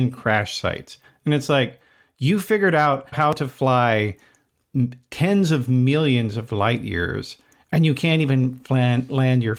crash sites, and it's like you figured out how to fly tens of millions of light years, and you can't even land your